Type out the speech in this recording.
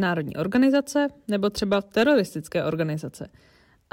mezinárodní organizace nebo třeba teroristické organizace.